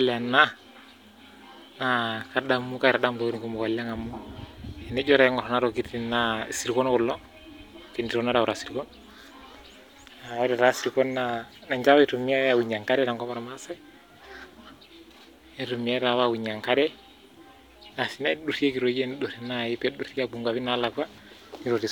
ena, naa kadamu kaitadamu ntokiting kumok oleng amu, enijo taa aing'or kuna tokiting naa isirkon kulo, etii entito nareuta sirkon, na ore taa sirkon naa ninche apa itumiai aunye enkare tenkop ormaasai, nitumiai tapa aunye enkare, asi nidurrieki toi tenidurri nai nidurri apuo nkwapi nalakwa, niroti